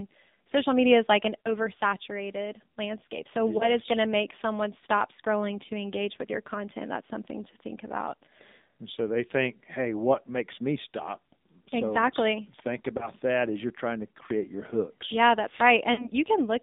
social media is like an oversaturated landscape. So, yes. what is going to make someone stop scrolling to engage with your content? That's something to think about. And so they think, hey, what makes me stop? So exactly. think about that as you're trying to create your hooks. Yeah, that's right. And you can look